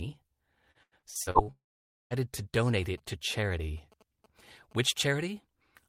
So decided to donate it to charity. Which charity?